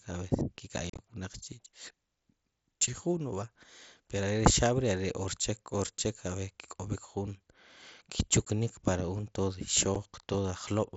veces ki' kayok wnaq chi', chij jun va, pero are' ri' ri xab' k'o rchek, k'o rchek, kk'ob'ik jun kchuknik para uno, todo ixoq, todo ajk'ob',